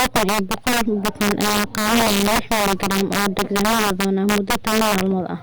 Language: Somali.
kuun iyo boqool bukaan ayaa qaadanaya lix milli Garaam oo dexamethasone ah muddo tobaan maalmood ah.